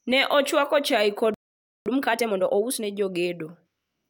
ne ochwako chae kod mkate mondo ous ne jogedo